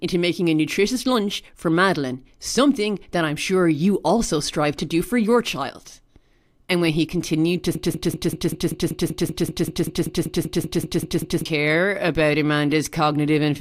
into making a nutritious lunch for Madeline, something that I'm sure you also strive to do for your child. And when he continued to care about Amanda's cognitive and